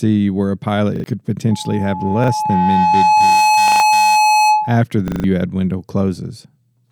see where a pilot could potentially have less than min bid period guarantee after the view ad window closes?